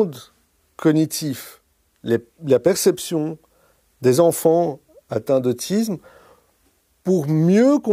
cognitif, la perception des enfants atteints d'autisme, pour mieux